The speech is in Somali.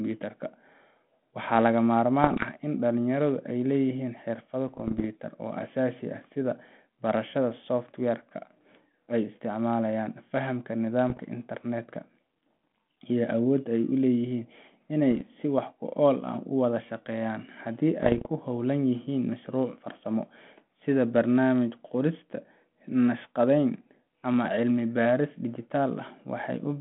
kombiyuutarka. Waxaa lagama maarmaan ah in dhalinyaradu ay leeyihiin xirfado kombiyuutar oo aasaasi ah sida barashada software ka ay isticmaalayaan, fahamka nidaamyada internetka, iyo awooda ay u leeyihiin inay si wax ku ool ah u wada shaqeeyaan. Haddii ay ku hawlan yihiin mashruuc farsamo, sida barnaamij qorista, naqshadeyn, ama cilmi baaris dijitaal ah, waxay u